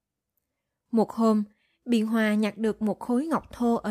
một hôm biện hòa nhặt được một khối ngọc thô ở